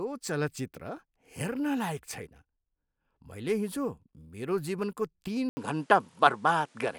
चलचित्र हेर्न लायक छैन। मैले हिजो मेरो जीवनको तिन घन्टा बर्बाद गरेँ।